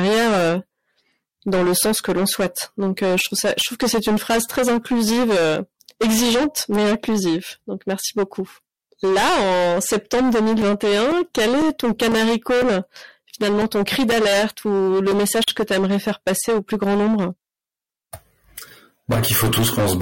carrière dans le sens que l'on souhaite. Donc je trouve ça, je trouve que c'est une phrase très inclusive, exigeante mais inclusive. Donc merci beaucoup. Là, en septembre 2021, quel est ton canary call finalement ton cri d'alerte ou le message que tu aimerais faire passer au plus grand nombre bah, qu'il faut tous qu'on se